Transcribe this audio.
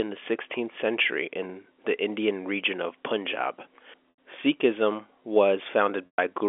in the 16th century in the Indian region of Punjab. Sikhism was founded by Guru